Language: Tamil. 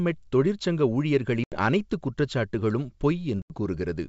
தொழிற்சங்க ஊழியர்களின் அனைத்துக் குற்றச்சாட்டுகளும் பொய் என்று கூறுகிறது.